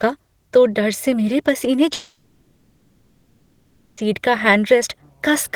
लगा तो डर से मेरे पसीने सीट का हैंड रेस्ट कस